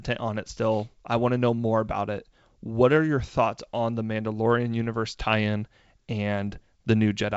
on it still. I want to know more about it. What are your thoughts on the Mandalorian universe tie in and the new Jedi